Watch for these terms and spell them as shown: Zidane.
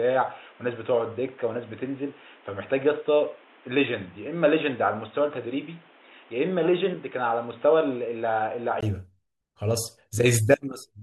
وناس بتقعد دكه وناس بتنزل فمحتاج يا اسطى ليجند يا اما ليجند على المستوى التدريبي يا اما ليجند كان على مستوى الل- الل- اللعيبه خلاص زي زيدان مثلا